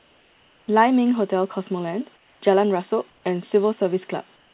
Lai Ming Hotel Cosmoland Jalan Rasok and Civil Service Club